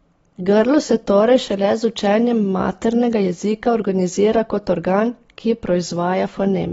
Grlo se torej šele z učenjem maternega jezika organizira kot organ, ki proizvaja foneme.